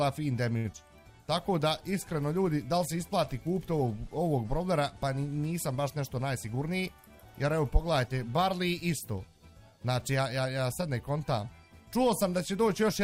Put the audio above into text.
fin damage. Tako da, iskreno ljudi, da li se isplati kupiti ovog, brovlera pa nisam baš nešto najsigurniji. Jer evo pogledajte, Barley isto. Znači ja, sad ne kontam. Čuo sam da će doći još